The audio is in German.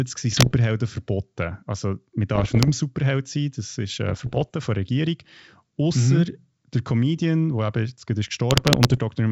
sind Superhelden verboten. Also man darf nicht mehr Superheld sein, das ist äh, verboten von der Regierung. Außer mhm. der Comedian, der eben jetzt ist gestorben, und der Dr.